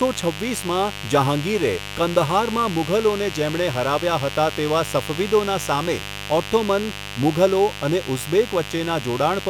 છવ્વીસમાં, જહાંગીરે કંદહારમાં મુઘલોને જેમણે હરાવ્યા હતા તેવા સફવિદોના સામે ઓટ્ટોમન, મુઘલો અને ઉઝબેક વચ્ચેના જોડાણ